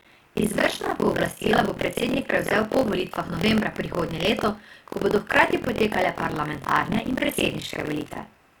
Izvršna pooblastila bo predsednik prevzel po volitvah novembra prihodnje leto, ko bodo hkrati potekale parlamentarne in predsedniške volitve.